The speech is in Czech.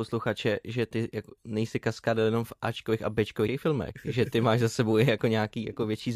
posluchače, že ty jako nejsi kaskáda jenom v Ačkových a Bčkových německých filmech, že ty máš za sebou i jako nějaký jako větší